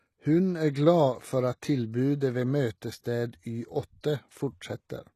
Hun er glad for at tilbudet ved Møtested Y8 fortsetter.